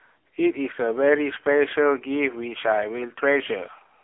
it is a very special gift which I will treasure